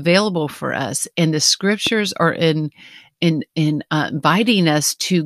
available for us and the scriptures are in in in uh, inviting us to